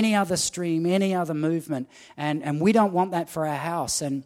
other stream, any other movement. And, and we don't want that for our house. And,